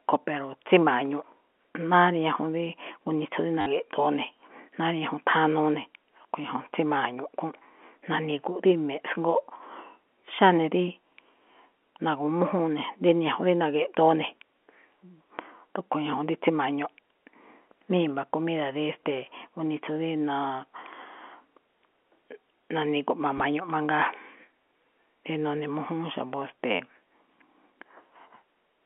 me̱ꞌkho, pero tsíma̱ñuꞌ náá rí ñajuun rí gunitsu rí na̱gi̱doo ne̱, náá rí ñajuun thanuu ne̱, rúꞌkho̱ ñajuun tsíma̱ñuꞌ khúúnꞌ, na̱ni̱gu̱ꞌ dí me̱ꞌsngóꞌ xáne dí na̱gu̱mújúun ne̱, díni ñajuun dí na̱ge̱ꞌdoo ne̱, rúꞌkhue̱n ñajuun rí tsíma̱ñuꞌ. Mí i̱mba̱ comida rí, e̱ste̱e̱, gunitsu dí na̱a̱ na̱ni̱gu̱ꞌ ma̱ma̱ñuꞌ mangaa, dí none̱mújúún xa̱bo̱, ste̱e̱.